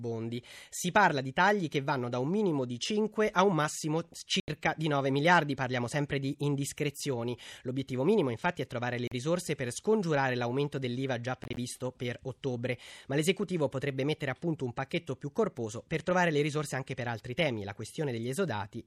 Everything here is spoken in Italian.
Bondi. Si parla di tagli che vanno da un minimo di 5 a un massimo circa di 9 miliardi, parliamo sempre di indiscrezioni. L'obiettivo minimo infatti è trovare le risorse per scongiurare l'aumento dell'IVA già previsto per ottobre, ma l'esecutivo potrebbe mettere mettere a punto un pacchetto più corposo per trovare le risorse anche per altri temi, la questione degli esodati